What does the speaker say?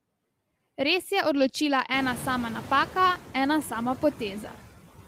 Res je odločila ena sama napaka, ena sama poteza.